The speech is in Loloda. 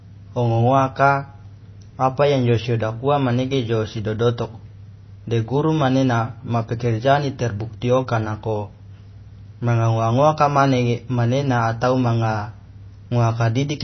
ongo ngoaka apa yang josi odakuwa manege josi dodotoko de guru manena ma pekerjaan iterbukti oka nako manga ngoa ngoaka manege manena atau manga ngoaka didik